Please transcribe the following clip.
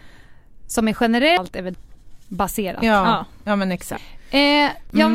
som är generellt framförallt evidensbaserat. Ja, ja. ja men exakt. Eh, jag vill